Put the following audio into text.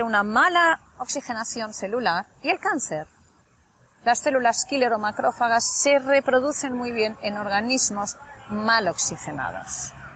una mala oxigenación celular y el cáncer. Las células killer o macrófagas se reproducen muy bien en organismos mal oxigenados.